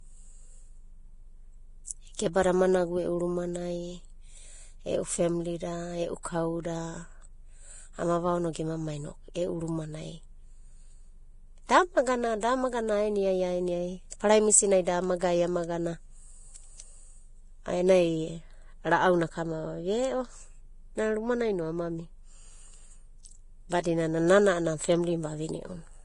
gebada ama nagu e'u rumanai, e'u femlida, e'u kauda ama vaonoda gema mai inoku e'u rumanai. Da amaga, da amagana aenai aeniai, paraimisinai da ama gai ama gana aenai ra'auna ama vavaia. Ve'o nana rumanaino ama mia badinana nana a'ana femlina vavive'una.